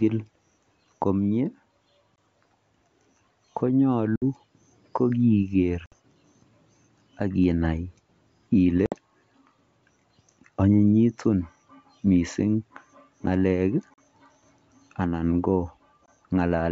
komyee konyolu kogigeer aginai ile onyitun mising ngaleek iih anan ko ngalalet